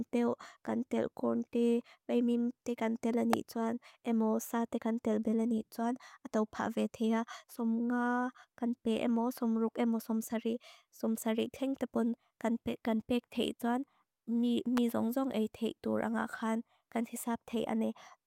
tel, kan tel kon te, mai mim te kan tel ani tsoan, emo saa te kan telbel ani tsoan, ato pa ve te a som nga kan pe emo, som ruk emo, som sari, som sari ting tapon kan pek te tsoan, mi rong rong e te tu rang a khan, kan sisap te ani.